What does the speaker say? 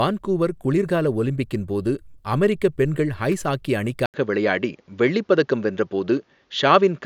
Vancouver குளிர்கால ஒலிம்பிக்கின் போது அமெரிக்க பெண்கள் ஐஸ் ஹாக்கி அணிக்காக விளையாடி வெள்ளிப் பதக்கம் வென்றபோது ஷாவின்